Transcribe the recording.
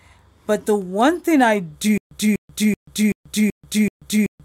But the one thing I do